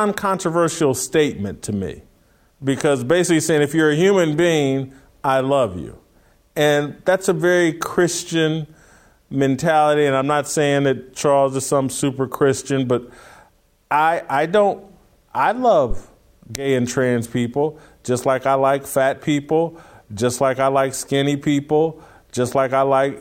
controversial statement to me because basically saying, if you're a human being, I love you. And that's a very Christian mentality. And I'm not saying that Charles is some super Christian, but I, I don't, I love gay and trans people, just like I like fat people, just like I like skinny people, just like I like